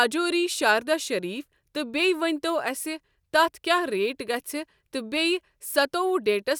راجوری شاردا شریٖف تہٕ بیٚیہِ ؤنۍتو اَسہِ تَتھ کیٚاہ ریٹ گژھِ تہٕ بیٚیہِ ستوٚوُہ ڈیٹَس